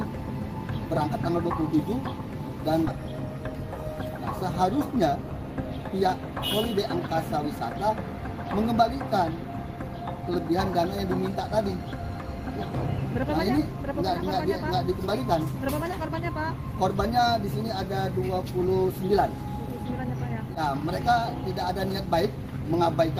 berangkat tanggal 27 dan Nah, seharusnya pihak Holiday Angkasa Wisata mengembalikan kelebihan dana yang diminta tadi Ya. Berapa nah, banyak? Ini berapa banyak nggak, korbannya, Pak? dikembalikan. Berapa banyak korbannya, Pak? Korbannya di sini ada 29. 29 ya, Pak ya. Ya, mereka tidak ada niat baik mengabaikan,